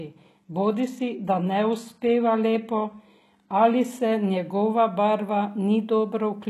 bodisi da ne uspeva lepo ali se njegova barva ni dobro